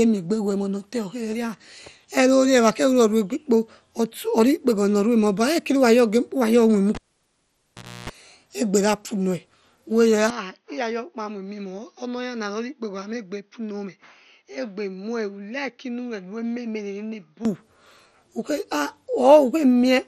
miegbeve emon tor evorie wekheverriegbek po ot orikpeghor ons ontemobo okhavare kira mai urayomviemakerenure egbera punior, uwere ke tha iatyoripamoirmior onioyama rorikpeghosro, y ama byet egbieuno mae egbe mue wholike, mirerewem reme revenebre khekhe or kuthenic